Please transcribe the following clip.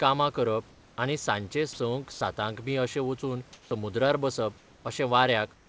कामा करप आनी सांजचें संक सातांक बी अशें वचून समुद्रार बसप अशें वाऱ्याक,